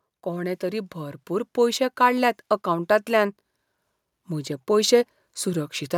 कोणे तरी भरपूर पयशे काडल्यात अकावंटांतल्यान. म्हजे पयशे सुरक्षीत